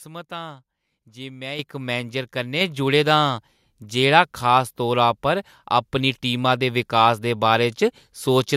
आं जे में इक मैनेजर कन्नै जुड़े दा आं जेह्ड़ा खास तौरा पर अपनी टीमा दे विकास दे बारे च सोचदा